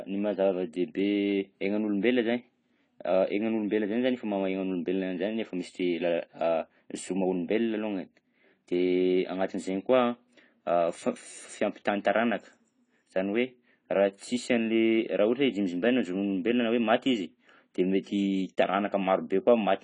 Ny maha-zava-dehibe aignan'olombelona zany aignan' olombelona zany zany efa maha-aignan'olombelona ananjy zany efa misy ti- la- zo maha-olombelona alongany de agnatin'zainy koa fa- f- fiampitan-taranaka zany hoe raha tsisy an'le raha ohatra hoe zimbazimbaina zon'olombelona na hoe maty izy de mety taranaka marobe koa maty